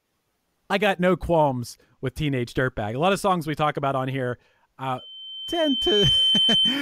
I got no qualms with Teenage Dirtbag. A lot of songs we talk about on here uh tend to